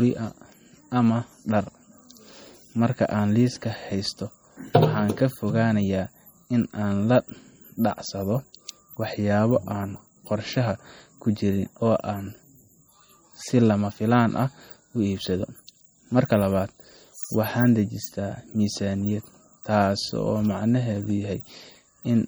ama dhar. Marka aan liiskaas haysto, waxaan ka fogaanayaa in aan la dhacsado waxyaabo aan qorshaha ku jirin oo aan si lama filaan ah u iibsado. Marka labaad, waxaan dejistaa miisaaniyad, taasoo macnaheedu yahay in